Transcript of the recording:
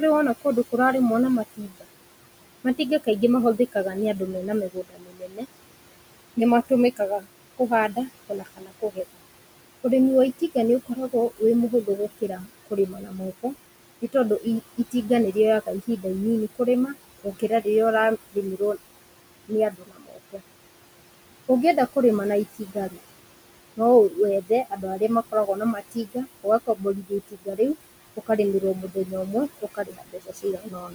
nĩũrĩwona kũndũ kũrarĩmwo na matinga? Matinga kaingĩ mahũthĩkaga nĩ andũ mena mĩgũnda mĩnene, nĩ matũmĩkaga kũhanda ona kana kũgetha. Ũrĩmi wa itinga nĩ ũkoragwo ũrĩ mũhũthũ gũkĩra kũrĩma na moko nĩ tondũ itinga nĩ rĩoyaga ihinda inini kũrĩma gũkĩra rĩrĩa ũrarĩmĩrwo nĩ andũ na moko. Ũngĩenda kũrĩma na itinga rĩ, no wethe andũ arĩa makoragwo na matinga, ũgakomborithio itinga rĩu ũkarĩmĩrwo mũthenya ũmwe ũkarĩha mbeca ciigana ũna.